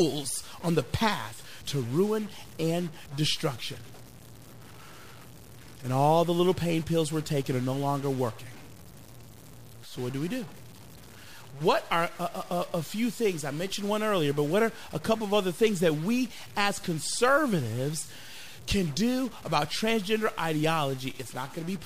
on the path to ruin and destruction. And all the little pain pills we're taking are no longer working. So, what do we do? What are a, uh, a, uh, uh, a few things? I mentioned one earlier, but what are a couple of other things that we as conservatives can do about transgender ideology? It's not going to be